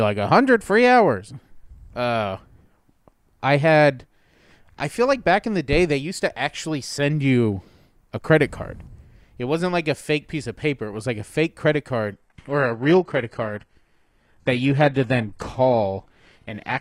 like a hundred free hours. Uh, I had. I feel like back in the day they used to actually send you a credit card. It wasn't like a fake piece of paper. It was like a fake credit card or a real credit card that you had to then call and